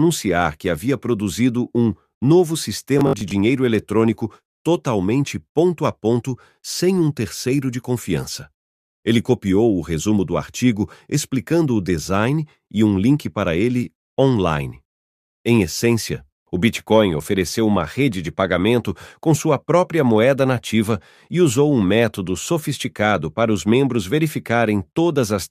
anunciar que havia produzido um novo sistema de dinheiro eletrônico totalmente ponto a ponto, sem um terceiro de confiança. Ele copiou o resumo do artigo explicando o design e um link para ele online. Em essência, o Bitcoin ofereceu uma rede de pagamento com sua própria moeda nativa e usou um método sofisticado para os membros verificarem todas as